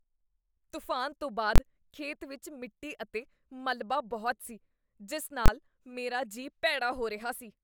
ਤੂਫਾਨ ਤੋਂ ਬਾਅਦ ਖੇਤ ਵਿੱਚ ਮਿੱਟੀ ਅਤੇ ਮਲਬਾ ਬਹੁਤ ਸੀ, ਜਿਸ ਨਾਲ ਮੇਰਾ ਜੀਅ ਭੈੜਾ ਹੋ ਰਿਹਾ ਸੀ।